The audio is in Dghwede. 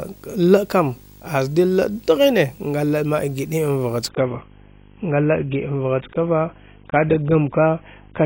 l’akam azdil la’a dghine nga la’a ma’a gidim vgha chkava nga la’a gi am vgha chka va kada gamka